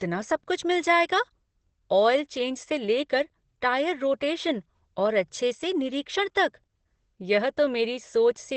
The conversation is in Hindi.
इतना सब कुछ मिल जाएगा , ऑइल चेंज से लेकर टायर रोटेशन और अच्छे से निरीक्षण तक। यह तो मेरी सोच से